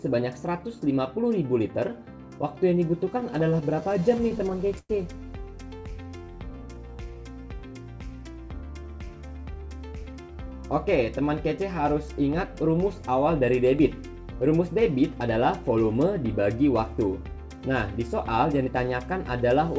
sebanyak 150.000 liter, waktu yang dibutuhkan adalah berapa jam nih teman kece? Oke, teman kece harus ingat rumus awal dari debit. Rumus debit adalah volume dibagi waktu. Nah, di soal yang ditanyakan adalah